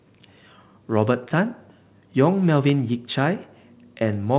Robert Tan Yong Melvin Yik Chye and